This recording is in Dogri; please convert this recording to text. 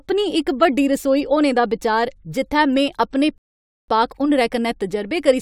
अपनी इक बड्डी रसोई होने दा बिचार, जित्थै में अपने पाक हुनरै कन्नै तजरबे करी